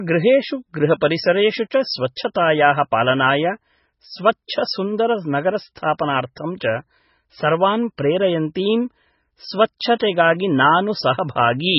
स्वगृहेषु गृहपरिसरेषु च स्वच्छतायाः पालनाय स्वच्छ सुन्दर नगरस्थापनार्थं च सर्वान् प्रेरयन्तीं 'स्वच्छतेगागि नानु सहभागी'